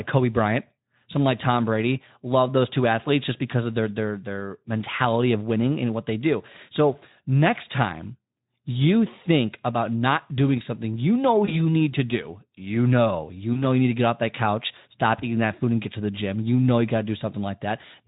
Kobe Bryant, someone like Tom Brady, love those two athletes just because of their their their mentality of winning and what they do. So next time you think about not doing something you know need to do. You know, you know you need to get off that couch, stop eating that food and get to the gym. You know you got to do something like that.